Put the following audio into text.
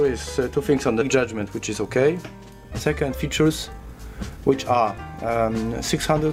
always, uh, two things on the quick judgment, which is okay. Second, features, which are um, 600